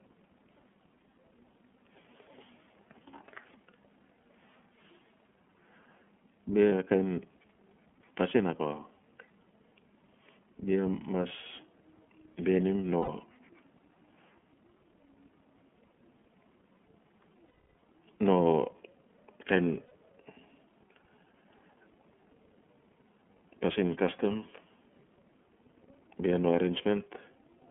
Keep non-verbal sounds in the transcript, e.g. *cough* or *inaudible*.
*noise* bia kain pasin custom nap axau, bia mas bianim no-no kain pasin custom, bia no arrangement.